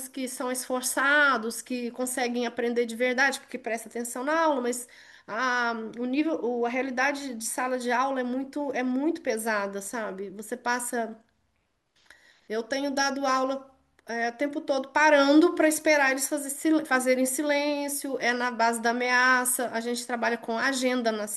que são esforçados, que conseguem aprender de verdade, porque presta atenção na aula, mas a, o nível, o- a realidade de sala de aula é muito, é muito pesada, sabe? Você passa eu tenho dado aula é, o tempo todo parando para esperar eles fazer sil- fazerem silêncio, é na base da ameaça. A gente trabalha com agenda na